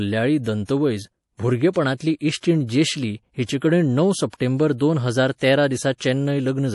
मल्याळी दंतवैज, भुरगेपणांतली इश्टीण जेशली, हिचेकडेन णव सप्टेंबर दोन हजार तेरा दिसा चेन्नय लग्न